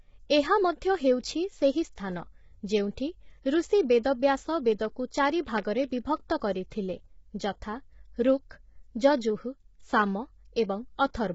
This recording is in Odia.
ଏହା ମଧ୍ୟ ହେଉଛି ସେହି ସ୍ଥାନ ଯେଉଁଠି ଋଷି ବେଦବ୍ୟାସ ବେଦକୁ ଚାରି ଭାଗରେ ବିଭକ୍ତ କରିଥିଲେ, ଯଥା ୠକ୍, ଯଜୁଃ, ସାମ ଏବଂ ଅଥର୍ବ